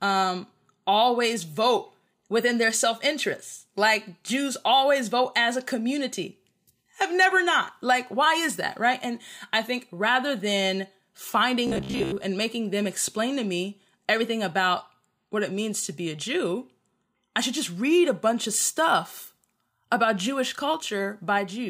um, always vote within their self interest. Like Jews always vote as a community. Have never not. Like why is that, right? And I think rather than finding a Jew and making them explain to me everything about what it means to be a Jew, I should just read a bunch of stuff about Jewish culture by Jews.